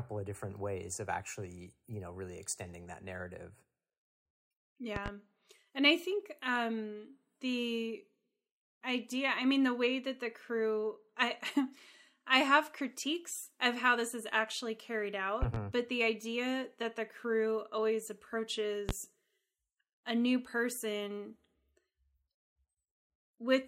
couple of different ways of actually you know really extending that narrative yeah and i think um the idea i mean the way that the crew I I have critiques of how this is actually carried out, mm-hmm. but the idea that the crew always approaches a new person with